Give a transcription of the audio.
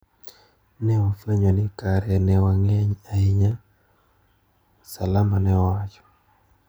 Ne wafwenyo ni kare ne wang`eny ahinya, Salama ne owacho.